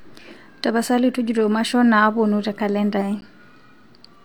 tapasali tujuto mashon napuonu te kalenda ai